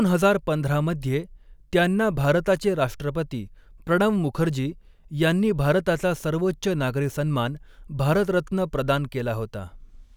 हजार पंधरा मध्ये, त्यांना भारताचे राष्ट्रपती प्रणव मुखर्जी यांनी भारताचा सर्वोच्च नागरी सन्मान, भारतरत्न प्रदान केला होता.